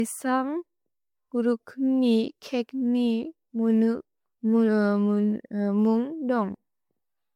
वेसम् रुकुनि केक् नि मुन्ग् दुन्ग्।